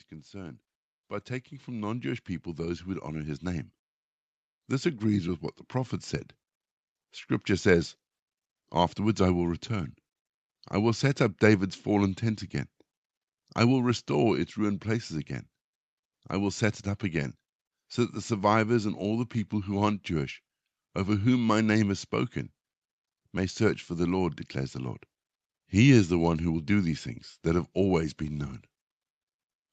concern by taking from non Jewish people those who would honor his name. This agrees with what the prophet said. Scripture says, Afterwards I will return. I will set up David's fallen tent again. I will restore its ruined places again. I will set it up again, so that the survivors and all the people who aren't Jewish, over whom my name is spoken, may search for the Lord, declares the Lord. He is the one who will do these things that have always been known.